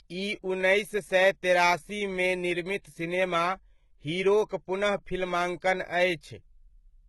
ई उन्नैस सए तेरासीमे निर्मित सिनेमा 'हीरो' क पुनःफ़िल्माङ्कन अछि।